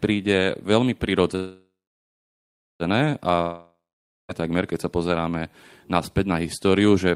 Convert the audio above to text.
príde veľmi prirodzené a takmer, keď sa pozeráme naspäť na históriu, že